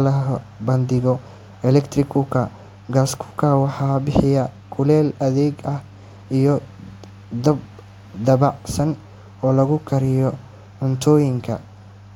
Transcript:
la barbardhigo electric cookers, gas cooker waxay bixisaa kulayl degdeg ah iyo dab dabacsan oo lagu kariyo cuntooyin kala